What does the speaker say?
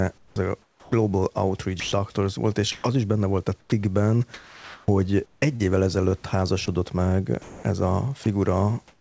ez a Global Outreach Doctors volt, és az is benne volt a cikkben, hogy egy évvel ezelőtt házasodott meg ez a figura,